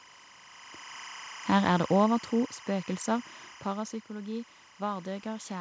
Her er det overtro, spøkelser, parapsykologi, vardøger, kjærlighet,